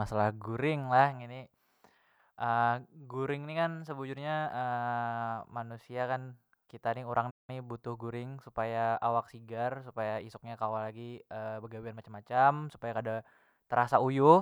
masalah guring lah ngini guring ni kan sebujurnya manusia kan kita ni urang ni butuh guring supaya awak sigar supaya isuknya kawa lagi begawian macam- macam supaya kada terasa uyuh